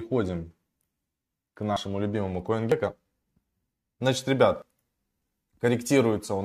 переходим к нашему любимому CoinGecko. Значит, ребят, корректируется у